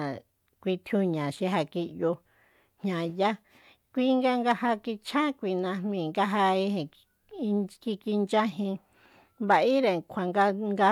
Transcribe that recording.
kui tjiuña xi ja ki'yu jña yá kuinga nga ja kichjan kui najmi nga ja ijin kikinchyajin ba'ere kjua nga